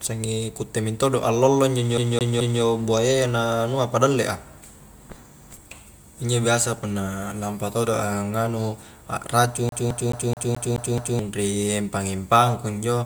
sanging ku itte mentodo allo-allo injo-njo buayaya na anua padalle a injo biasa punna nampa todo' angnganu akracung ri empang-empang kunjo